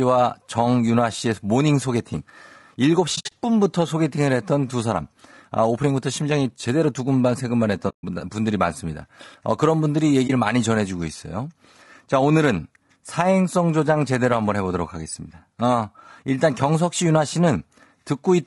씨와 정윤화 씨의 모닝 소개팅 7시 10분부터 소개팅을 했던 두 사람. 아, 오프닝부터 심장이 제대로 두근반 세근반 했던 분들이 많습니다. 어, 그런 분들이 얘기를 많이 전해주고 있어요. 자, 오늘은 사행성 조장 제대로 한번 해보도록 하겠습니다. 어, 일단 경석 씨, 윤아 씨는 듣고